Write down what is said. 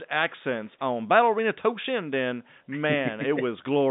accents on Battle Arena Toshinden. Man, it was glorious